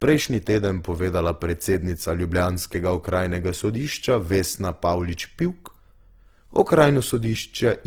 prejšnji teden povedala predsednica ljubljanskega okrajnega sodišča Vesna Pavlič Pivk, okrajno sodišče